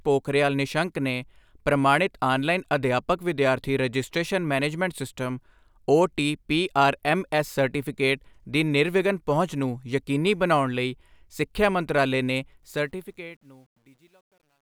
ਪੋਖਰਿਯਾਲ ਨਿਸ਼ਂਕ ਨੇ ਪ੍ਰਮਾਣਿਤ ਆਨਲਾਈਨ ਅਧਿਆਪਕ ਵਿਦਿਆਰਥੀ registration management system OTPRMS certificate ਦੀ ਨਿਰਵਿਘਨ ਪਹੁੰਚ ਨੂੰ ਯਕੀਨੀ ਬਣਾਉਣ ਲਈ, ਸਿੱਖਿਆ ਮੰਤਰਾਲੇ ਨੇ ਸਰਟੀਫਿਕੇਟ ਨੂੰ ਡਿਜੀਲੋਕਰ ਨਾਲ